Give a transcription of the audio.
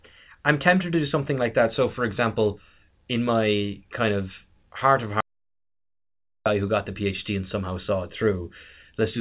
I'm tempted to do something like that. So, for example, in my kind of heart of guy who got the PhD and somehow saw it through, let's do